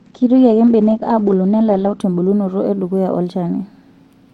Keitoki ake benek aabulu nelalau tembulunoto enduukuya olchani.